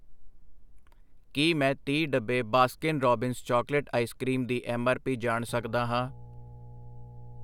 ਕੀ ਮੈਂ ਤੀਹ ਡੱਬੇ Baskin Robbins chocolate ice cream ਦੀ ਐਮ ਆਰ ਪੀ ਜਾਣ ਸਕਦਾ ਹਾਂ?